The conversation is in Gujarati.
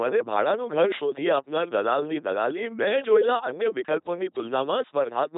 મને ભાડાનું ઘર શોધી આપનાર દલાલની દલાલી મેં જોયેલા અન્ય વિકલ્પોની તુલનામાં સ્પર્ધાત્મક